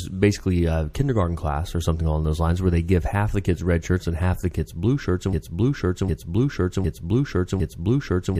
basically a kindergarten class or something along those lines where they give half the kids red shirts and half the kids blue shirts and hey